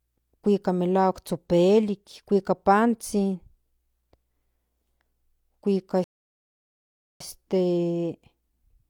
Kuiak melahuak zhopelik kuika panzhin kuika este